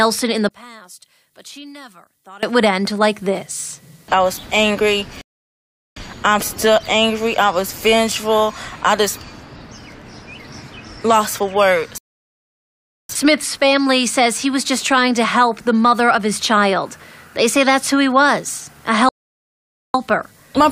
Nelson in the past, but she never thought it would end like this. I was angry. I'm still angry. I was vengeful. I just lost for words. Smith's family says he was just trying to help the mother of his child. They say that's who he was a helper. My